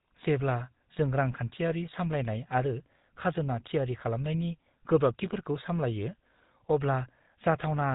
जेब्ला जों रांखान्थियारि सामलायनाय आरो खाजोना थियारि खालामनायनि गोब्राबथिफोरखौ सामलायो, अब्ला जाथावना